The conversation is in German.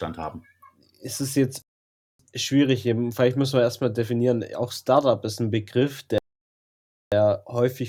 Stand haben. Es ist jetzt schwierig vielleicht müssen wir erstmal definieren, auch Startup ist ein Begriff, der häufig